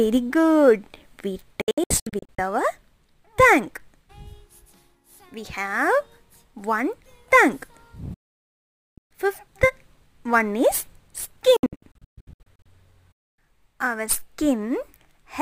very good. We taste with our tongue we have one tongue. Fifth one is skin. Our skin